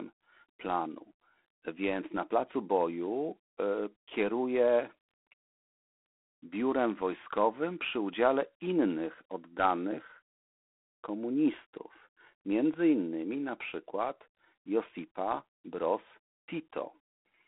planu. Więc na placu boju y, kieruje biurem wojskowym przy udziale innych oddanych komunistów, między innymi na przykład Josipa Broz Tito.